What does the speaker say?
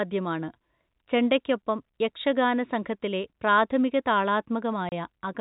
താളവാദ്യമാണ്, ചെണ്ടയ്ക്കൊപ്പം യക്ഷഗാന സംഘത്തിലെ പ്രാഥമിക താളാത്മകമായ